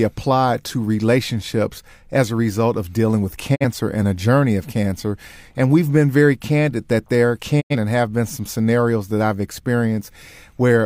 applied to relationships as a result of dealing with cancer and a journey of cancer. And we've been very candid that there can and have been some scenarios that I've experienced where